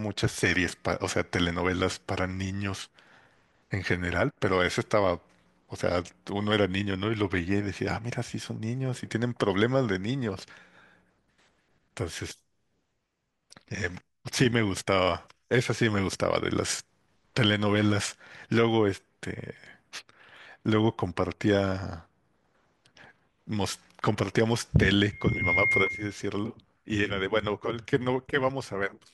muchas series, pa- o sea, telenovelas para niños en general, pero eso estaba, o sea, uno era niño, ¿no? Y lo veía y decía, ah, mira, sí son niños y tienen problemas de niños. Entonces, Eh, sí me gustaba, esa sí me gustaba de las telenovelas. Luego, este, luego compartía, mos- compartíamos tele con mi mamá, por así decirlo, y era de, bueno, ¿cuál- ¿qué, no, qué vamos a ver? Pues